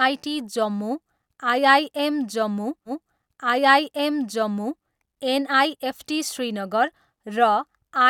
IIT Jammu, IIM Jammu, NIFT Srinagar र